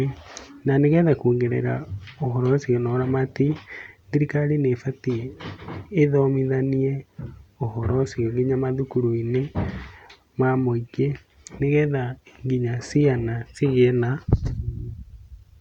Na nĩ getha kuongera ũhoro ũcio na ũramati, thirikari nĩ ĩbatii ithomithanie ũhoro ũcio nginya macukuru-inĩ ma mũingĩ nĩ getha nginya ciana cigĩe na ũmenyo